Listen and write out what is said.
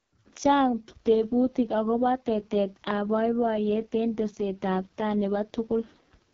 chang tebutik akobo tetet ab boiboyot eng teset ab tai nebo tugul